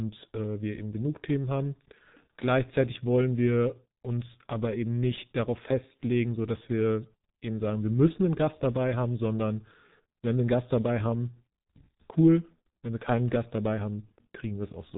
und äh, wir eben genug Themen haben. Gleichzeitig wollen wir uns aber eben nicht darauf festlegen, sodass wir eben sagen, wir müssen einen Gast dabei haben, sondern wenn wir einen Gast dabei haben, cool. Wenn wir keinen Gast dabei haben, kriegen wir es auch so